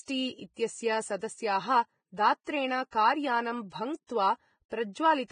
इत्यस्य सदस्याः दात्रेण कार् यानम् भङ्क्त्वा प्रज्वालितवन्तः